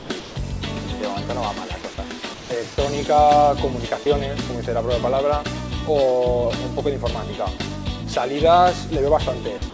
y de momento no va mal la cosa. Electrónica, comunicaciones, como dice la propia palabra, o un poco de informática. Salidas le veo bastantes,